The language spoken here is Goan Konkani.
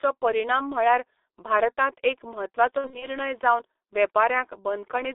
परिणाम म्हळ्यार भारतांत एक म्हत्वाचो निर्णय जावन वेपाऱ्यांक बंदखणींत